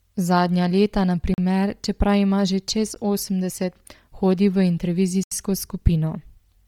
Zadnja leta na primer, čeprav ima že čez osemdeset, hodi v intervizijsko skupino.